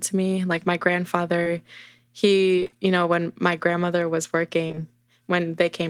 to me. Like my grandfather, he, you know, when my grandmother was working when they came